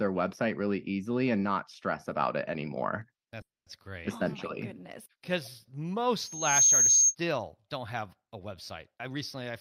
their website really easily and and not stress about it anymore. That's great. Oh essentially. Oh goodness. Because most lash artists still don't have a website. I recently, I